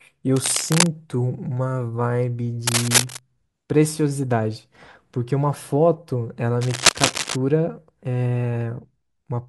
Eu sinto uma vibe de preciosidade, porque uma foto, ela meio que captura é, uma